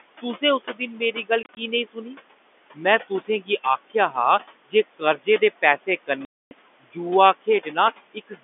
तुसें उस दिन मेरी गल्ल की नेईं सुनी? में तुसें गी आखेआ हा जे कर्जे दे पैसें कन्नै जुआ खेढना इक